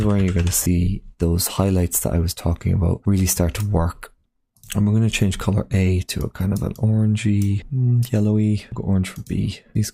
where you're going to see those highlights that I was talking about really start to work I'm going to change color A to a kind of an orangey, mm, yellowy, go orange for B. These